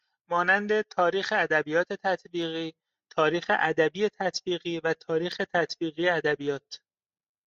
مانند تاریخ ادبیات تطبیقی تاریخ ادبی تطبیقی و تاریخ تطبیقی ادبیات